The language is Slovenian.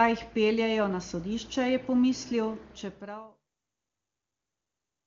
jih peljejo na sodišče, je pomislil, čeprav je bila nedelja.